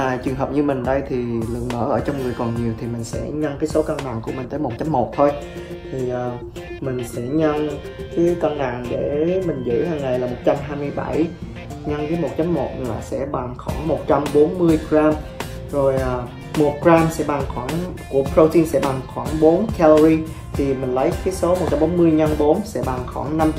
mà trường hợp như mình đây thì lượng mỡ ở trong người còn nhiều thì mình sẽ nhân cái số cân nặng của mình tới 1.1 thôi thì uh, mình sẽ nhân cái cân nặng để mình giữ hàng ngày là 127 nhân với 1.1 là sẽ bằng khoảng 140 gram rồi uh, ờ, 1 gram sẽ bằng khoảng của protein sẽ bằng khoảng 4 calorie thì mình lấy cái số 140 nhân 4 sẽ bằng khoảng